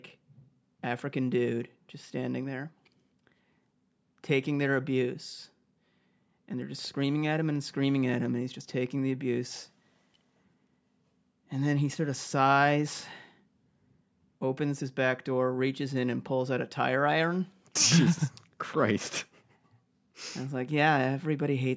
African dude just standing there, taking their abuse. And they're just screaming at him and screaming at him, and he's just taking the abuse. And then he sort of sighs, opens his back door, reaches in, and pulls out a tire iron. Jesus Christ. I was like, yeah, everybody hates